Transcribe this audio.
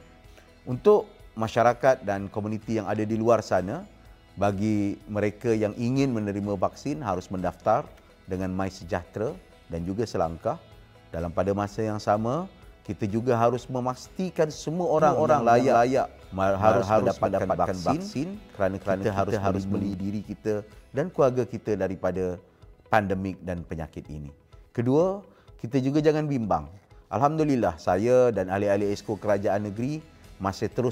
untuk masyarakat dan komuniti yang ada di luar sana bagi mereka yang ingin menerima vaksin harus mendaftar dengan My Sejahtera dan juga Selangkah. Dalam pada masa yang sama, kita juga harus memastikan semua orang yang layak harus mendapatkan vaksin kerana kita harus melindungi diri kita dan keluarga kita daripada pandemik dan penyakit ini. Kedua, kita juga jangan bimbang. Alhamdulillah saya dan ahli-ahli esko kerajaan negeri masih terus